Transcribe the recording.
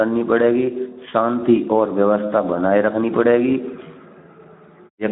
करनी पड़ेगी, शांति और व्यवस्था बनाए रखनी पड़ेगी।